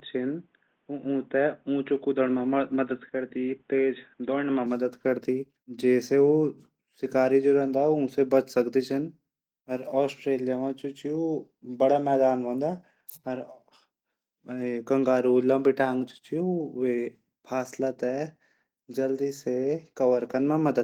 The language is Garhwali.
उथै ऊंचू कूदण मा मदद करदिन। तेज दौडन मा मदद करदिन। जै ऊ शिकारी जू हूदन ऊसै बच सकदन छन। आस्ट्रेलिया मा जू छन बडा मैदान हूदा। कंगारुओं जू लंबी टांग जू छन वे फासला थै कबर कन मा मदद